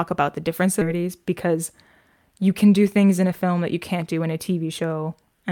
about the differences similarities because you can do things in a film that you can't do in a TV show